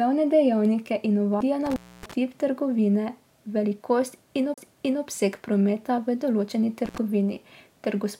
glavne dejavnike inovacij študija tip trgovine, velikost in obseg prometa v določeni trgovini ter